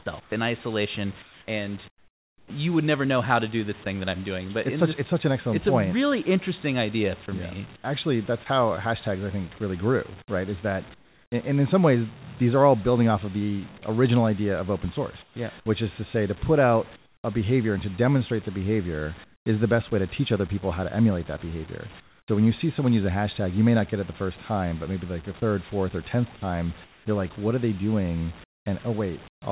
myself in isolation and you would never know how to do this thing that I'm doing, but it's such this, it's such an excellent it's point. a really interesting idea for yeah. me. Actually, that's how hashtags I think really grew. Right, is that and in some ways these are all building off of the original idea of open source. Yeah. which is to say to put out a behavior and to demonstrate the behavior is the best way to teach other people how to emulate that behavior. So when you see someone use a hashtag, you may not get it the first time, but maybe like the third, fourth, or tenth time, you're like, what are they doing? And oh, wait, all